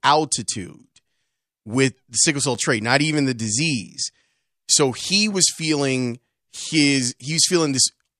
altitude with sickle cell trait, not even the disease. So he was feeling his, he was feeling this